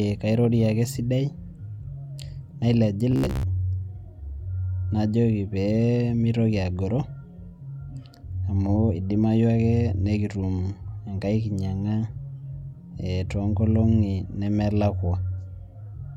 kairorie ake esidai, nailejilej najoki pemitoki agoro, amu idimayu ake nikitum enkai kinyang'a tonkolong'i nemelakua.